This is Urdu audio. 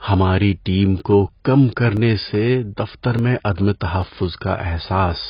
ہماری ٹیم کو کم کرنے سے دفتر میں عدم تحفظ کا احساس